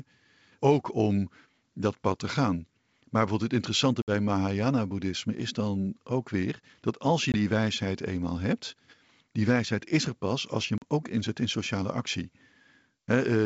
ook om dat pad te gaan. Maar bijvoorbeeld het interessante bij Mahayana-boeddhisme is dan ook weer dat als je die wijsheid eenmaal hebt, die wijsheid is er pas als je hem ook inzet in sociale actie. He,